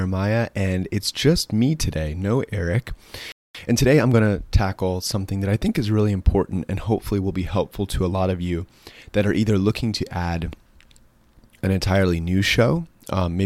Jeremiah, and it's just me today, no Eric. And today I'm going to tackle something that I think is really important and hopefully will be helpful to a lot of you that are either looking to add an entirely new show. Um,